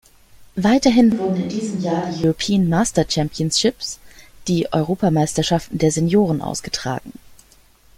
Weiterhin wurden in diesem Jahr die European Master Championships, die Europameisterschaften der Senioren ausgetragen.